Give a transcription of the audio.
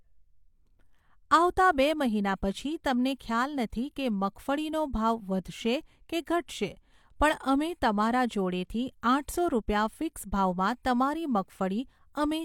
આવતા બે મહિના પછી તમને ખ્યાલ નથી કે મગફળીનો ભાવ વધશે કે ઘટશે. પણ અમે તમારા જોડેથી આઠસો રૂપિયા ફિક્સ ભાવમાં તમારી મગફળી અમે